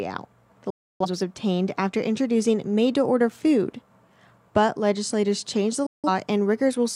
The was obtained after introducing made to order food, but legislators changed the law and Rickers will